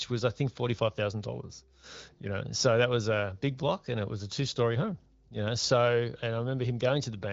was I think forty five thousand dollars. You know, so that was a big block, and it was a two story home. You know, so and I remember him going to the